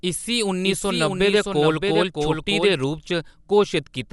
इस्सी उन्नी सौ नब्बै दे कोल-कोल छुट्टी दे रूप च घोशत कीता